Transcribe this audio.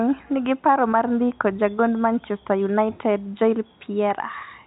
Reading nigi paro mar ndiko jagond Manchester United Joel Pierra